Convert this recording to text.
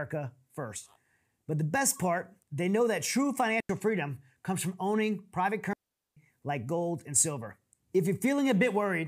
America first. But the best part, they know that true financial freedom comes from owning private like gold and silver. If you're feeling a bit worried